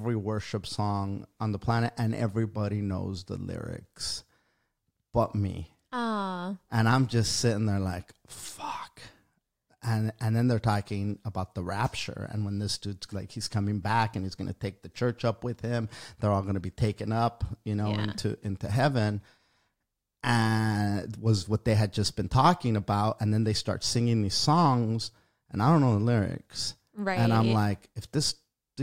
worship song on the planet, and everybody knows the lyrics but me. Aww. And I'm just sitting there like, fuck and and then they're talking about the rapture and when this dude's like he's coming back and he's going to take the church up with him they're all going to be taken up you know yeah. into into heaven and was what they had just been talking about and then they start singing these songs and i don't know the lyrics right and i'm like if this